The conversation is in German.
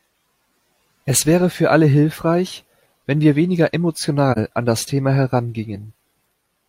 Es wäre für alle hilfreich, wenn wir weniger emotional an das Thema herangingen.